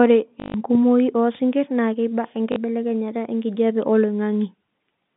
ore enkumoi oosingir naa keiba enkibelekenyata enkijape oloingangi